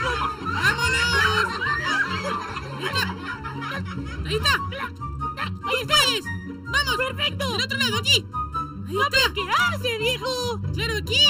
aquí. Ahí está. ¿Qué hace, viejo? Claro, aquí.